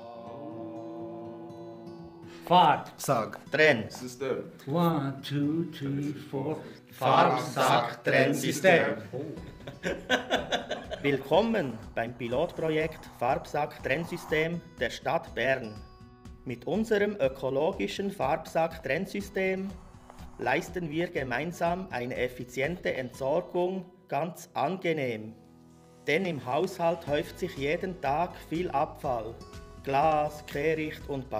Fahrt. Sag. Trenn. System. One, two, three, four. Fahrt, Sag, Trenn, System. Willkommen beim Pilotprojekt Farbsack-Trennsystem der Stadt Bern. Mit unserem ökologischen Farbsack-Trennsystem leisten wir gemeinsam eine effiziente Entsorgung ganz angenehm. Denn im Haushalt häuft sich jeden Tag viel Abfall. Glas, Kehricht und